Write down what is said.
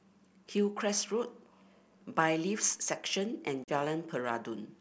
Hillcrest Road Bailiffs' Section and Jalan Peradun